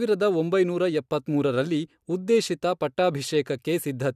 ಸಾವಿರದ ಒಂಬೈನೂರ ಎಪ್ಪತ್ಮೂರರಲ್ಲಿ, ಉದ್ದೇಶಿತ ಪಟ್ಟಾಭಿಷೇಕಕ್ಕೆ ಸಿದ್ಧತೆ